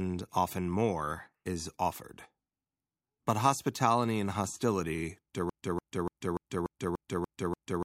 often more, is offered. But hospitality and hostility derive